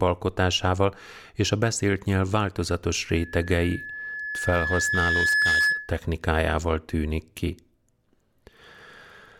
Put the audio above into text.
képalkotásával és a beszélt nyelv változatos rétegei felhasználó szkáz technikájával tűnik ki.